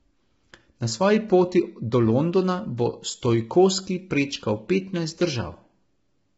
Na svoji poti do Londona bo Stojkoski prečkal petnajst držav.